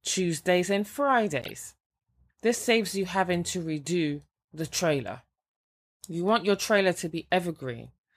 Tuesdays and Fridays. This saves you having to redo the trailer. You want your trailer to be evergreen